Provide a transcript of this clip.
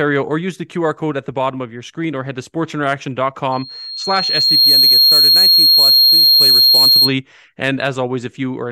Ontario or use the QR code at the bottom of your screen or head to sportsinteraction.com slash sdpn to get started. 19 plus, please play responsibly. And as always, if you or